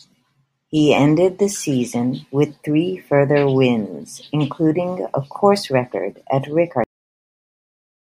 He ended the season with three further wins, including a course-record at Riccarton.